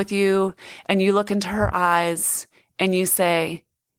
with you and you look into her eyes and you say,